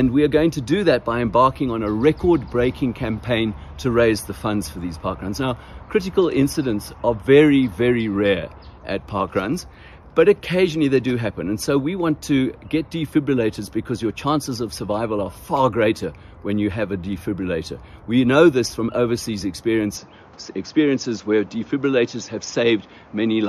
And we are going to do that by embarking embarking on a record-breaking campaign to raise the funds for these park runs. Now, critical incidents are very, very rare at park runs, but occasionally they do happen. And so we want to get defibrillators because your chances of survival are far greater when you have a defibrillator. We know this from overseas experience experiences where defibrillators have saved many